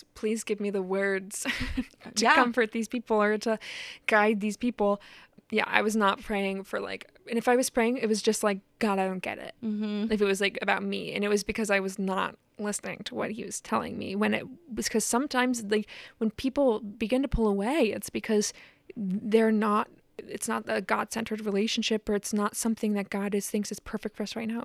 please give me the words to yeah. comfort these people or to guide these people. Yeah, I was not praying for like, and if I was praying, it was just like, God, I don't get it. Mm-hmm. If it was like about me, and it was because I was not listening to what he was telling me when it was because sometimes like when people begin to pull away it's because they're not it's not a god-centered relationship or it's not something that god is thinks is perfect for us right now it